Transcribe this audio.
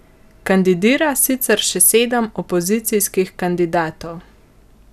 Kandidira sicer še sedem opozicijskih kandidatov.